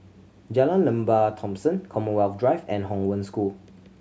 Jalan Lembah Thomson Commonwealth Drive and Hong Wen School